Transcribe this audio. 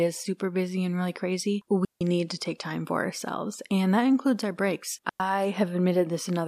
is super busy and really crazy, we need to take time for ourselves. And that includes our breaks. I have admitted this in other